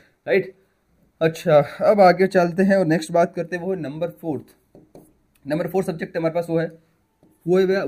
है राइट अच्छा अब आगे चलते हैं और नेक्स्ट बात करते हैं वो number fourth number fourth subject हमारे पास वो है वो है